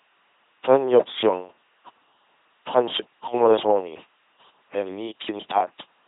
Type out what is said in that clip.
Tan Yeok Seong Punch Coomaraswamy and Lee Kin Tat